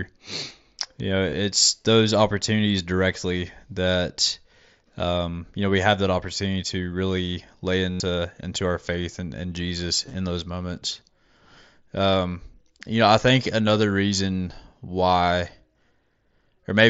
You know, it's those opportunities directly that, um, you know, we have that opportunity to really lay into into our faith and, and Jesus in those moments. Um, you know, I think another reason why, or maybe